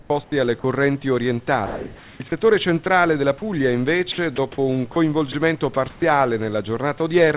esposti alle correnti orientali. Il settore centrale della Puglia invece, dopo un coinvolgimento parziale nella giornata odierna,